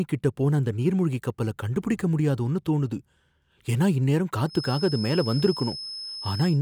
கிட்ட போன அந்த நீர்மூழ்கிக் கப்பல கண்டுபிடிக்க முடியாதோன்னு தோணுது ஏன்னா இந்நேரம் காத்துக்காக அது மேல வந்திருக்கணும், ஆனா